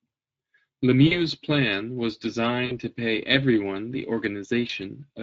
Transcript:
Lemieux's plan was designed to pay everyone the organization